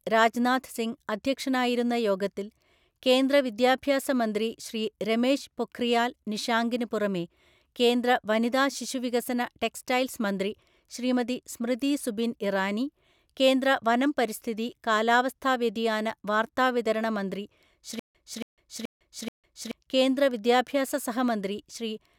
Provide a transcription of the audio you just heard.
രാജ്നാഥ്സിംഗ് അദ്ധ്യക്ഷനായിരുന്ന യോഗത്തില്‍ കേന്ദ്ര വിദ്യാഭ്യാസ മന്ത്രി ശ്രീ രമേശ് പൊഖ്രിയാല്‍ നിഷാങ്കിന് പുറമെ കേന്ദ്ര വനിതാ ശിശുവികസന ടെക്സ്റ്റൈൽസ് മന്ത്രി ശ്രീമതി സ്മൃതി ഇറാനി, കേന്ദ്ര വനം പരിസ്ഥിതി, കാലാവസ്ഥാ വ്യതിയാന, വാർത്താവിതരണ മന്ത്രി ശ്രീ കേന്ദ്ര വിദ്യാഭ്യാസ സഹമന്ത്രി ശ്രീ